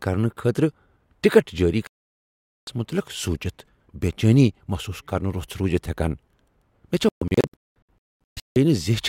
کرنہٕ خٲطرٕ ٹکٹ جٲری متعلق سوچتھ بےچینی محسوس کرنہ رُس روزتھ ہیکان، مےٚ چھےٚ وۄمید زِ اسہِ پیٚیہ نہٕ زیچھن